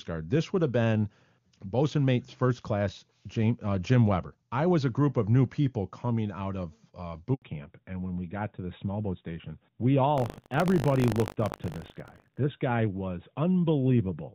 Guard. This would have been bosun mates first class Jim, uh, Jim Weber. I was a group of new people coming out of uh, boot camp. And when we got to the small boat station, we all, everybody looked up to this guy. This guy was unbelievable.